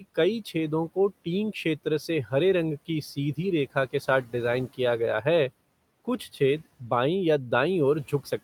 कई छेदों को टीइंग क्षेत्र से हरे रंग की सीधी रेखा के साथ डिज़ाइन किया गया है, कुछ छेद बाईँ या दाईँ ओर झुक सकते